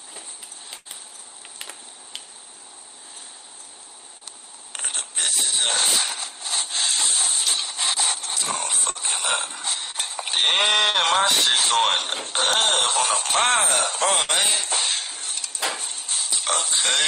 Jesus. Oh, fucking up. Damn, my shit going up on the mob. Alright. Okay.